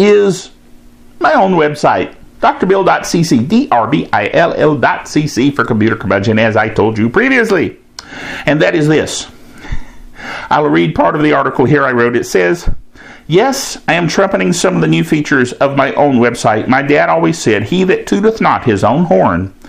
is my own website drbill.cc, D-R-B-I-L-L.cc for Computer Curmudgeon, as I told you previously. And that is this. I'll read part of the article here I wrote. It says, Yes, I am trumpeting some of the new features of my own website. My dad always said, He that tooteth not his own horn,